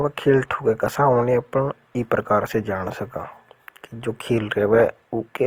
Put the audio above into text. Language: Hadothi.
वह खिल धुके कसा उन्हें आपन इन प्रकार से जान सका। जो खिल रह वह उके